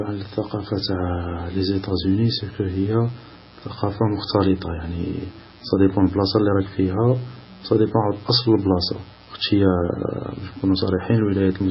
على الثقافة تاع لي زيطا زوني هي ثقافة مختلطة يعني صاديبون البلاصة اللي راك فيها صاديبون عاود اصل البلاصة خطش هي باش نكونو صريحين الولايات